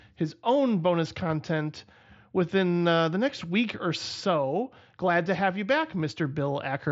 his own bonus content within uh, the next week or so. Glad to have you back, Mr. Bill